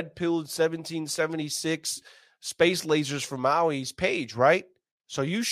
pilled 1776 space lasers from Maui's page, right? So you